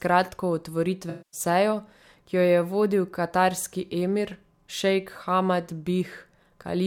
kratko otvoritveno sejo, ki jo je vodil katarski emir, šejk Hamad bih